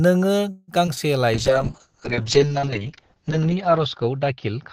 नोङो गांसे लायजाम रेबजेननानै नोंनि आर'जखौ दाखिल